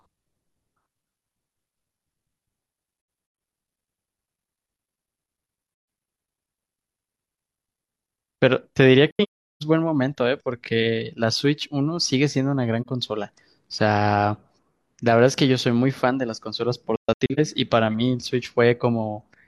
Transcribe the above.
Pero te diría que incluso es buen momento, ¿eh? Porque la Switch uno sigue siendo una gran consola. O sea, la verdad es que yo soy muy fan de las consolas portátiles y para mí el Switch fue como